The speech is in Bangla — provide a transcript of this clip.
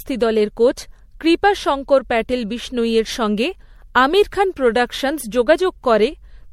কুস্তি দলের কোচ কৃপা শঙ্কর প্যাটেল বিষ্ণোইয়ের সঙ্গে আমির খান প্রোডাকশনস যোগাযোগ করে